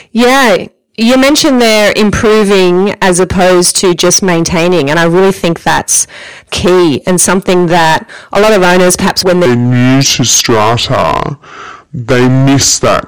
Yeah. You mentioned they're improving as opposed to just maintaining. And I really think that's key and something that a lot of owners, perhaps when they're new to strata, they miss that